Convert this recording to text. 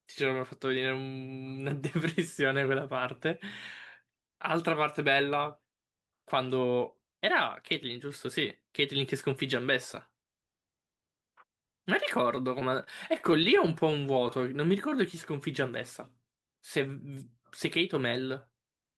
Ti giuro, mi ha fatto venire un- una depressione quella parte. Altra parte bella, quando... Era Caitlyn, giusto? Sì, Caitlyn che sconfigge Ambessa. Non ricordo come... Ecco, lì è un po' un vuoto, non mi ricordo chi sconfigge Ambessa. Se, se Kate o Mel,